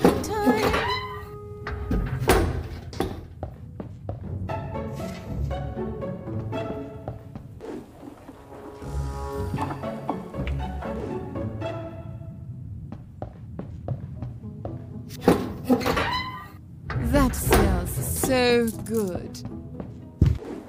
good.